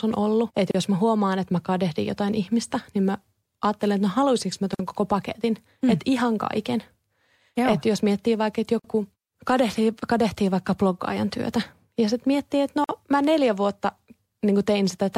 on ollut. Että jos mä huomaan, että mä kadehdin jotain ihmistä, niin mä ajattelen, että no haluaisinko mä ton koko paketin. Mm. Että ihan kaiken. Että jos miettii vaikka, että joku kadehtii, kadehtii vaikka bloggaajan työtä. Ja sitten miettii, että no mä neljä vuotta niin kuin tein sitä